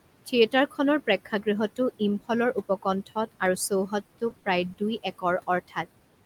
থিয়েটাৰখনৰ প্ৰেক্ষাগৃহটো ইম্ফলৰ উপকণ্ঠত আৰু চৌহদটো প্ৰায় দুই একৰ অৰ্থাৎ